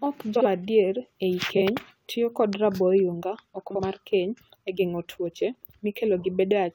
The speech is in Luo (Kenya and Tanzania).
ok jo adier ei keny tiyo kod raboo oyunga oko mar keny e geng'o tuoche mikelo gi bedoe